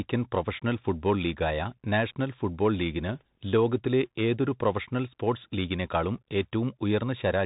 professional football ലീഗായ national football ലീഗിന് ലോകത്തിലെ ഏതൊരു പ്രൊഫഷണൽ സ്പോർട്സ് ലീഗിനേക്കാളും ഏറ്റവും ഉയർന്ന ശരാശരി